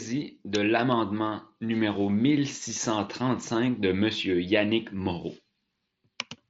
de l’amendement numéro mille six cent trente-cinq de Monsieur Yannick Moreau.